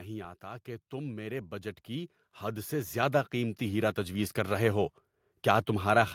نہیں آتا کہ تم میرے بجٹ کی حد سے زیادہ قیمتی ہیرا تجویز کر رہے ہو! کیا تمہارا